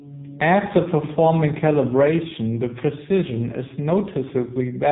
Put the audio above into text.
After performing calibration, the precision is noticeably